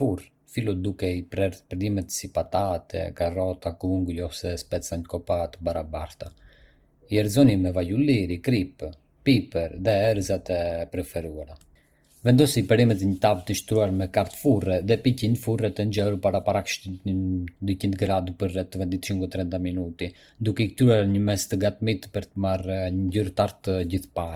furrë, fillo duke i prerë perimet si patate, karrota, kunguj ose speca në copa të barabarta. I erëzoni me vaj ulliri, kripë, piper dhe erëzat e preferuara. Vendosi perimet në një tavë të shtruar me kart furre dhe piqi në furrën e nxehur paraprakisht në dyqind gradë për rreth vinticinqu-trenta minuta, duke i kthyer në mes të gatimit për të marrë një ngjyrë të artë gjith par.